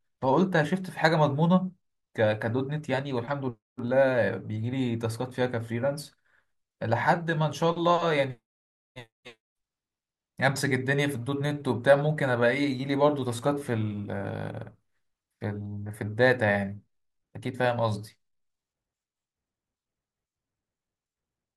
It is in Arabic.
فقلت شفت في حاجه مضمونه ك- كدوت نت يعني والحمد لله بيجي لي تاسكات فيها كفريلانس لحد ما ان شاء الله يعني امسك الدنيا في الدوت نت وبتاع ممكن ابقى ايه يجي لي برضو تاسكات في ال في ال في الداتا يعني اكيد فاهم قصدي